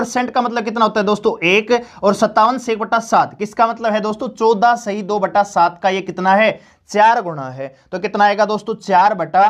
percent का मतलब कितना होता है दोस्तों एक और सत्तावन से एक बटा सात किसका मतलब है दोस्तों चौदह सही दो बटा सात का ये कितना है चार गुणा है तो कितना आएगा दोस्तों चार बटा